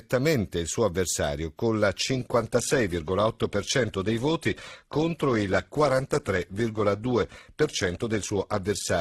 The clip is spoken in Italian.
nettamente il suo avversario con la 56,8% dei voti contro il 43,2% del suo avversario